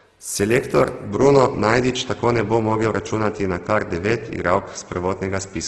Selektor Bruno Najdič tako ne bo mogel računati na kar devet igralk s prvotnega